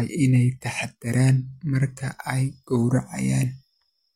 inay taxaddaraan marka ay gowracayaan.